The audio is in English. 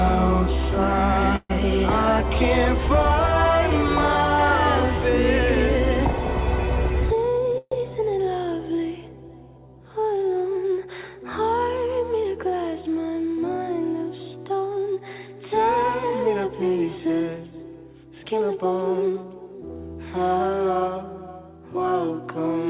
outside. I can't find my feet. Isn't it lovely? All alone, Hard me to glass, my mind of stone. Tear me to pieces, skin to bone. Hello, welcome.